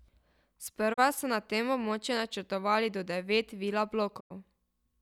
Sprva so na tem območju načrtovali do devet vila blokov.